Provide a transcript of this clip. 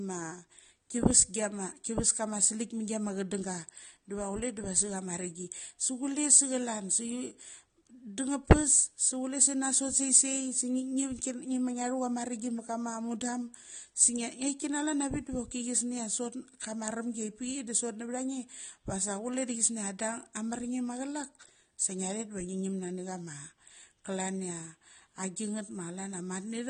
kima kives giama kives kama slik magiam a chadangga deva kule dava sechama renggi suchule sa klan se danga pas su kule sa na sot sai sai ngi, ngi kur nsi ngi ma ngiathu kama renggi mukama mudam se ngia aikina klan a vik ddochoki gisnia sot kama rumgi aip ai da sot nga kama rumgi aipai de sot navange vasa kule de chisnia dung amarnge ma chalak sa ngia rat deva ngia ngim nani kama klan ia agingat ma klan a madithem